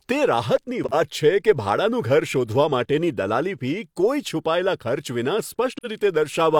તે રાહતની વાત છે કે ભાડાનું ઘર શોધવા માટેની દલાલી ફી કોઈ છુપાયેલા ખર્ચ વિના સ્પષ્ટ રીતે દર્શાવવામાં